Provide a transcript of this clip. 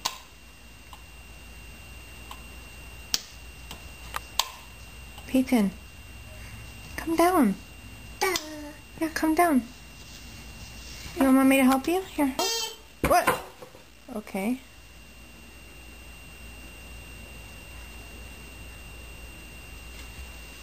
Payton. Come down. Duh. Yeah, come down. You want me to help you? Here. What? Okay.